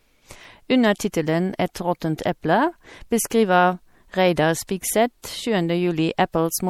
Under tittelen «Et råttent eple» beskriver Reidar Spigseth 7. juli Apples